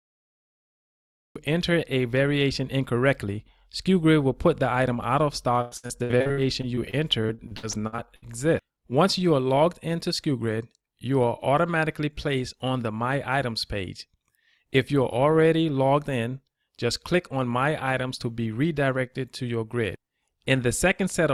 enter a variation incorrectly, SKU grid will put the item out of stock since the variation you entered does not exist. Once you are logged into SKU grid, you are automatically placed on the My Items page. If you're already logged in, just click on My Items to be redirected to your grid. In the second set